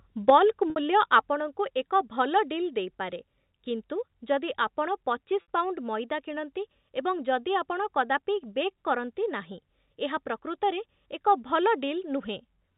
Bulk ମୂଲ୍ୟ ଆପଣଙ୍କୁ ଏକ ଭଲ ଡିଲ୍ ଦେଇପାରେ, କିନ୍ତୁ ଯଦି ଆପଣ ପଚିଶ ପାଉଣ୍ଡ ମଇଦା କିଣନ୍ତି ଏବଂ ଯଦି ଆପଣ କଦାପି ବେକ୍ କରନ୍ତି ନାହିଁ, ଏହା ପ୍ରକୃତରେ ଏକ ଭଲ ଡିଲ୍ ନୁହେଁ ।